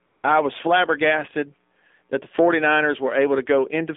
I was flabbergasted that the 49ers were able to go into